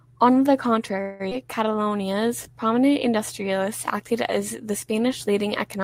On the contrary, Catalonia's prominent industrialists acted as the Spanish leading economic